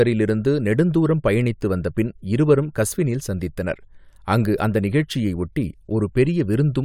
நகரிலிருந்து நெடுந்தூரம் பயணித்து வந்த பின் இருவரும் கஸ்வினில் சந்தித்தனர், அங்கு அந்த நிகழ்ச்சியையொட்டி ஒரு பெரிய விருந்தும்